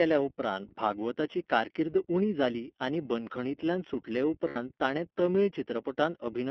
केल्या उपरांत भागवताची कारकीर्द उणी जाली आनी बंदखणींतल्यान सुटले उपरांत ताणें तमिळ चित्रपटांत अभिनय